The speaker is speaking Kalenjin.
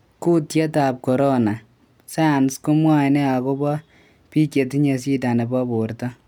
Kyutiet ap corona,"science komwaene agopa pik chetinye shida nepo porto?